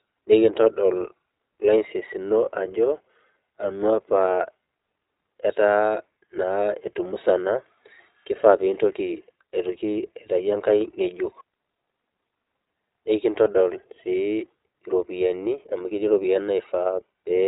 nikintodol  license ino ajo anu apaa etaa naa etumusana eifaa piintoki aitoki aitayu engai ng'ejuk. Neeikintodol sii iropiyani amu ketii iropiyani naifaa pee